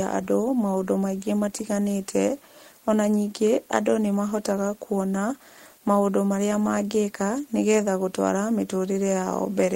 andũ maũndũ maingĩ matiganĩte. Ona ningĩ, andũ nĩmahotaga kuona maũndũ marĩa mangĩka, nĩgetha gũtwara mĩtũrĩre yao mbere.